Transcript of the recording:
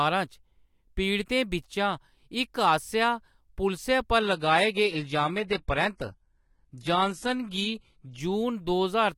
बारां च पीड़तें बिच्चा इक आसेआ पुलसै पर लगाए गे इलजामें दे परैंत्त जानसन गी जून दो ज्हार